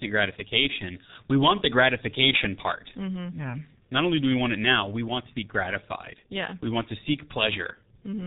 gratification we want the gratification part mm-hmm. yeah not only do we want it now we want to be gratified yeah we want to seek pleasure mm-hmm.